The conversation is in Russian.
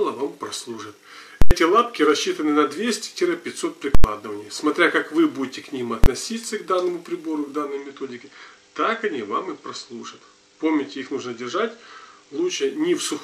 вам прослужат. Эти лапки рассчитаны на 200-500 прикладываний. Смотря как вы будете к ним относиться, к данному прибору, к данной методике, так они вам и прослужат. Помните, их нужно держать лучше не в сухом